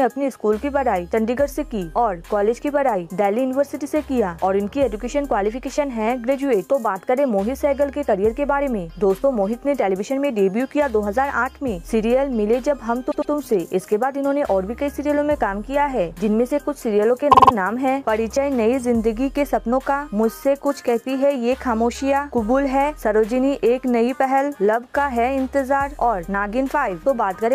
अपनी स्कूल की पढ़ाई चंडीगढ़ ऐसी की और कॉलेज की पढ़ाई दिल्ली यूनिवर्सिटी ऐसी किया और इनकी एजुकेशन क्वालिफिकेशन है ग्रेजुएट तो बात करें मोहित सैगल के करियर के बारे में दोस्तों मोहित ने टेलीविजन में डेब्यू किया दो में सीरियल मिले जब हम तुम इसके बाद इन्होंने उन्होंने और भी कई सीरियलों में काम किया है जिनमें से कुछ सीरियलों के नाम है परिचय नई जिंदगी के सपनों का मुझसे कुछ कहती है ये खामोशिया कुबुल है सरोजिनी एक नई पहल लव का है इंतजार और नागिन फाइव तो बात करें